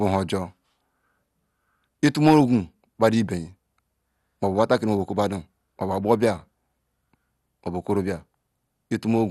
nujor itumo ogu badun iben ogbu bia or bo oko bandon